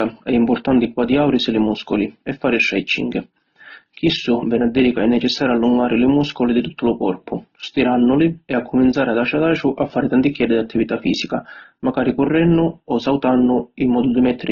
è importanti quadiarisi li muscoli e fari stretching. Chissu veni a diri ca è necessariu allungari li muscoli di tuttu lu corpu, stirannuli e accuminzari adaciu adaciu a fari tanticchiedda di attività fisica macari currennu o sautannu in modu di mettiri